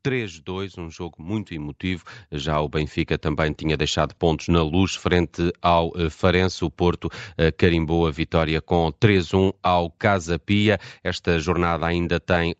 3-2, um jogo muito emotivo. Já o Benfica também tinha deixado pontos na luz frente ao eh, Farense. O Porto carimbou a vitória com 3-1 ao Casa Pia. Esta jornada ainda tem